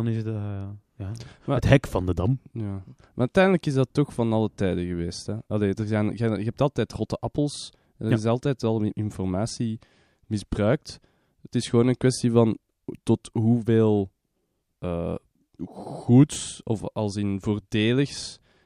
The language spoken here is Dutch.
dan is het... Eh, ja. het hek van de dam. Ja. Maar uiteindelijk is dat toch van alle tijden geweest. Hè? er zijn, je, hebt altijd rotte appels. Er is altijd wel informatie misbruikt. Het is gewoon een kwestie van tot hoeveel uh, goeds, of als in voordeligs,